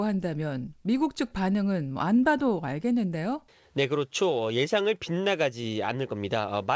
한다면 미국 측 반응은 뭐안 봐도 알겠는데요. 네, 그렇죠. 예상을 빗나가지 않을 겁니다. 어,